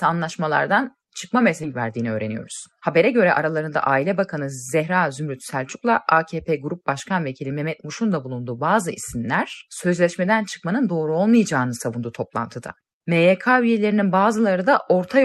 anlaşmalardan çıkma meselesi briefing verdiğini öğreniyoruz. Habere göre aralarında Aile Bakanı Zehra Zümrüt Selçuk'la AKP Grup Başkan Vekili Mehmet Muş'un da bulunduğu bazı isimler sözleşmeden çıkmanın doğru olmayacağını savundu toplantıda. MYK üyelerinin bazıları da orta